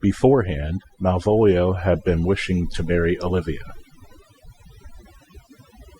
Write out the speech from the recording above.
Beforehand, Malvolio had been wishing to marry Olivia.